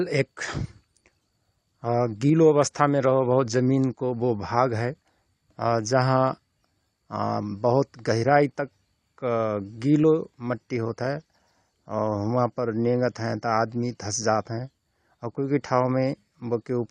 एक गिलो अवस्थामे रहोभओ जमिनको वो भाग हय जहाँ बहुत गहिराई तक गिलो मट्टि होत हय । औ हुआंपर नेगतहयंत आदमि धसजात हयं औ कुई कुई ठाउँमे बो के